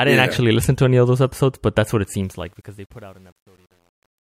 didn't yeah. actually listen to any of those episodes, but that's what it seems like because they put out an episode either like every